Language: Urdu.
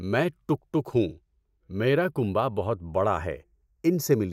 میں ٹُک ٹُک ہوں۔ میرا کنبہ بہت بڑا ہے، ان سے ملئے۔